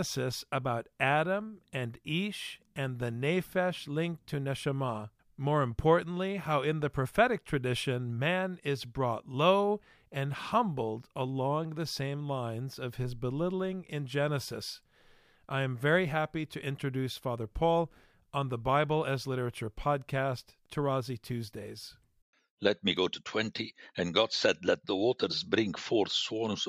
Genesis about Adam and Ish and the Nephesh linked to Neshama. More importantly, how in the prophetic tradition, man is brought low and humbled along the same lines of his belittling in Genesis. I am very happy to introduce Father Paul on the Bible as Literature podcast, Tarazi Tuesdays. Let me go to 20. And God said, Let the waters bring forth swarms